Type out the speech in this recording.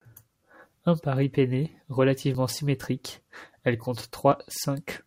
Imparipennées, relativement symétriques, elles comptent trois, cinq